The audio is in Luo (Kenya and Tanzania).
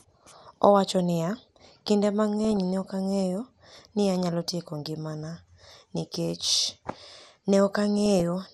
Owacho niiya: "Kinide manig'eniy, ni e ani eno nii ok aniyal tieko nigimania niikech ni e ok anig'eyo